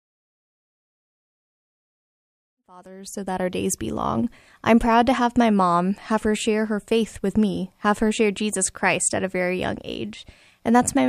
Monroe. In the Bible, it tells us to honor our mothers and fathers so that our days be long. I'm proud to have my mom, have her share her faith with me, have her share Jesus Christ at a very young age. And that's my